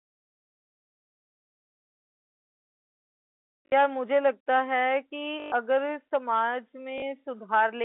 यार मुझे लगता है कि अगर समाज में सुधार